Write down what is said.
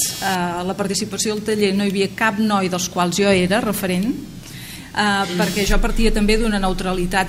eh, la participació al taller, no hi havia cap noi dels quals jo era referent, eh, perquè jo partia també d'una neutralitat